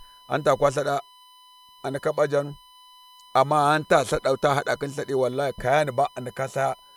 ghan ta lthaɗa a ndaka p'a jaanu, amma ghan ta lthaɗau ta hada khin lthaɗi wallahi kayani ba a ndaka ltha